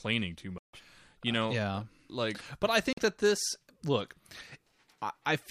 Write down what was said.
complaining too much. You know, uh, yeah, like. But I think that this look, I, I